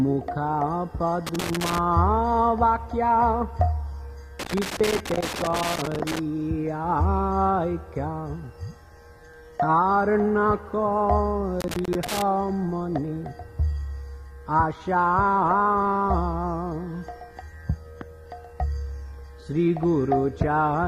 পদ্মাবাক্যা চিতেতে করিয়া আর না করিহ মনে আশা श्रीगुरुचारण्ये